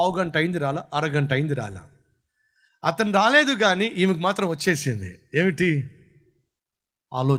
పావు గంట అయింది రాలా అరగంట అయింది రాలా అతను రాలేదు కానీ ఈమెకు మాత్రం వచ్చేసింది ఏమిటి